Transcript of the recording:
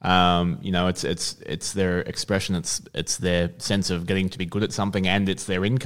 Um, you know, it's it's it's their expression, it's it's their sense of getting to be good at something, and it's their income.